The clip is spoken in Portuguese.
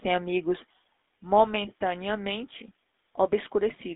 têm amigos momentaneamente obscurecidos.